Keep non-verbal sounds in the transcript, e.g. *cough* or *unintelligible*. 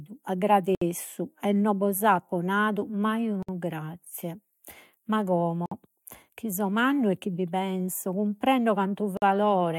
*unintelligible* e non bos apo nadu mai unu grazie. Ma como chi so mannu e chi bi penso, cumprendo cantu valore